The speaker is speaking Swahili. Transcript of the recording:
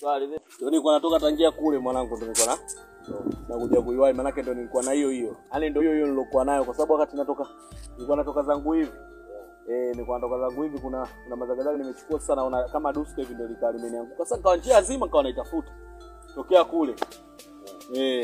nilikuwa natoka tangia kule mwanangu ndio nilikuwa na na kuja kuiwahi maanake ndio nilikuwa na hiyo hiyo. Yaani ndio hiyo hiyo nilokuwa nayo kwa sababu wakati natoka nilikuwa natoka zangu hivi. Eh, nilikuwa natoka zangu hivi kuna kuna mazagadaga nimechukua sana una kama duska hivi ndio likawa limenianguka. Sasa nikawa njia nzima nikawa naitafuta. Tokea kule. Eh,